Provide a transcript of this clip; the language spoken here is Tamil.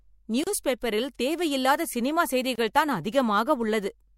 நியூஸ்பேப்பரில் தேவை இல்லாத சினிமா செய்திகள்தான் அதிகமாக உள்ளது.